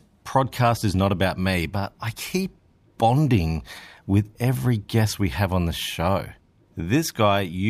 podcast is not about me, but I keep bonding with every guest we have on the show. This guy you